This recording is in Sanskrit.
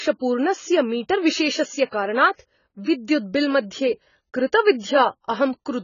दोषपूर्णस्य मीटर्विशेषस्य कारणात् विद्युत् बिल् मध्ये कृतवृद्ध्या अहं